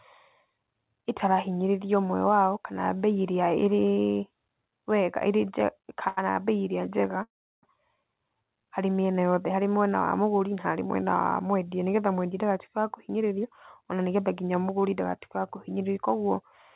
ĩtarahinyĩrĩria ũmwe wao kana bei ĩrĩa ĩrĩ njega harĩ mĩena yothe, harĩ mwena wa mũgũri na harĩ mwena wa mwendia, nĩgetha mwendia ndagatuĩke wa kũhinyĩrĩrio o na nĩ getha nginya mũgũri ndagatuĩke wakũhinyĩrĩrio. koguo